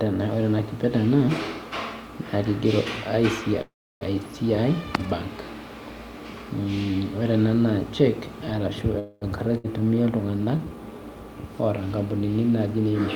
ena na kigero iccb bank ore naa na enkardasi naitumia ltunganak oota nkampunini naji ne